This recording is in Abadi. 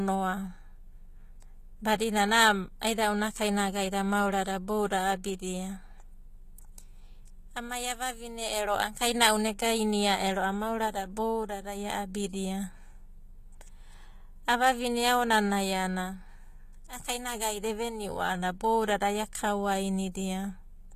nonoa, badinana a'a aida'una ena kainagaida moaradada boudadai a'abidia. Amai a vavine ero a'ana kaina'una e gainia ero a'ana maoradada boudadai a'abidia. A vavine aonani a'ana, a'a, kainagaida boudadai akaoainidia.